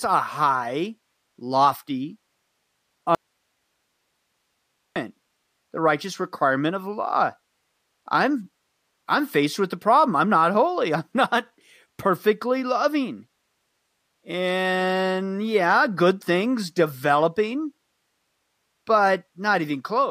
a high, lofty, The righteous requirement of the law. I'm I'm faced with the problem. I'm not holy. I'm not perfectly loving. And yeah, good things developing, but not even close.